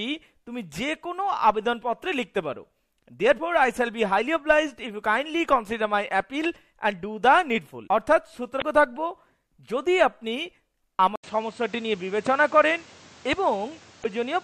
তুমি যে কোনো আবেদনপত্রে লিখতে পারো therefore I shall be highly obliged if you kindly consider my appeal and do the needful অর্থাৎ সুতরাং থাকব যদি আপনি আমার সমস্যাটি নিয়ে বিবেচনা করেন এবং প্রয়োজনীয়